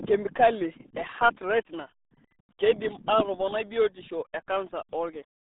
kemikali e HRT/Rtnaa keidim aatoponai batisho e kansa oolki.